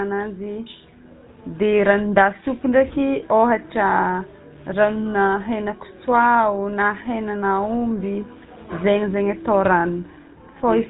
ananjy. Dia ranon-dasopy ndraiky ôhatra ranona henan-kisoa aroana henan'aomby. Zegny zegny atao ranony. Fô izy